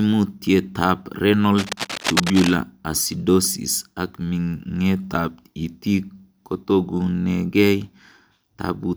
Koimutietab Renal tubular acidosis ak ming'etab itik kotokunengei tabutab